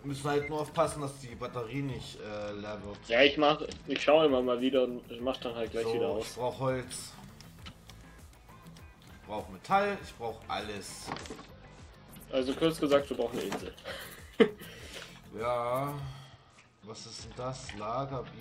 Wir müssen halt nur aufpassen, dass die Batterie nicht äh, leer wird. Ja, ich mach, ich schaue immer mal wieder und ich mach dann halt gleich so, wieder aus. Ich brauch Holz. Ich brauch Metall, ich brauch alles. Also kurz gesagt, wir brauchen eine Insel. ja. Was ist denn das? Lager